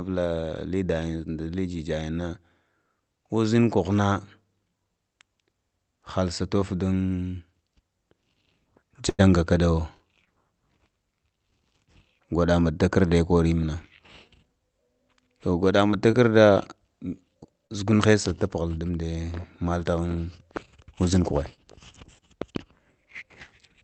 uvla li dayin dali jijayin mai uzhm kah na hal so yo vdn janga kadawo gwaɗa man da karda korin mna. Gwaɗa takarda zugan hesa huhun amde matan uzəin kuhe